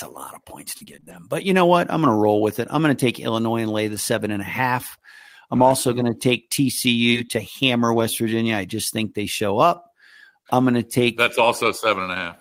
a lot of points to give them. But you know what? I'm going to roll with it. I'm going to take Illinois and lay the seven and a half. I'm also going to take TCU to hammer West Virginia. I just think they show up. I'm going to take that's also seven and a half.